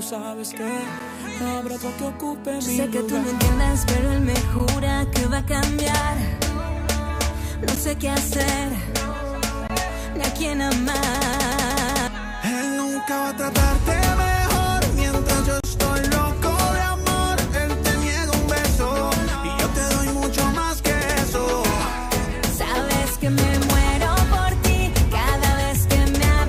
sabes que no habrá otro que ocupe sé que tú no entiendas pero él me jura que va a cambiar. No sé qué hacer, ni a quién amar. Él nunca va a tratarte